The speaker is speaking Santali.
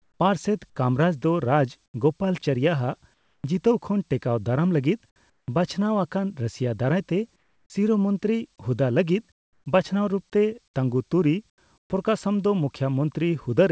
ᱯᱟᱨᱥᱮᱫ ᱠᱟᱢᱨᱟᱡᱽ ᱫᱚ ᱨᱟᱡᱽᱜᱳᱯᱟᱞᱪᱟᱨᱤᱭᱟᱜ ᱡᱤᱛᱟᱹᱣ ᱠᱷᱚᱱ ᱴᱮᱠᱟᱣ ᱫᱟᱨᱟᱢ ᱞᱟᱹᱜᱤᱫ ᱵᱟᱪᱷᱱᱟᱣ ᱟᱠᱟᱱ ᱨᱟᱹᱥᱤᱭᱟᱹ ᱫᱟᱨᱟᱭ ᱛᱮ ᱥᱤᱨᱟᱹᱢᱚᱱᱛᱨᱤ ᱦᱩᱫᱟᱹ ᱞᱟᱹᱜᱤᱫ ᱵᱟᱪᱷᱱᱟᱣ ᱨᱩᱯ ᱛᱮ ᱛᱟᱝᱜᱩᱛᱩᱨᱤ ᱯᱨᱚᱠᱟᱥᱚᱢ ᱫᱚ ᱢᱩᱠᱷᱤᱭᱟᱹ ᱢᱚᱱᱛᱨᱤ ᱦᱩᱫᱟᱹ